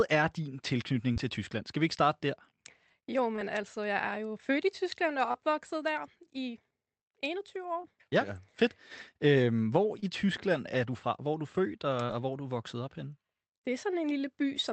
er din tilknytning til Tyskland? Skal vi ikke starte der? Jo, men altså, jeg er jo født i Tyskland og opvokset der i 21 år. Ja, ja. fedt. Øhm, hvor i Tyskland er du fra? Hvor er du født, og, og hvor er du vokset op henne? Det er sådan en lille by, som